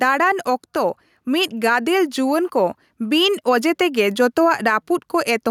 ᱫᱟᱬᱟᱱ ᱚᱠᱛᱚ, ᱢᱤᱫ ᱜᱟᱫᱮᱞ ᱡᱩᱣᱟᱹᱱ ᱠᱚ ᱵᱤᱱ ᱚᱡᱮᱛᱮᱜᱮ ᱡᱚᱛᱚᱣᱟᱜ ᱨᱟᱹᱯᱩᱫ ᱠᱚ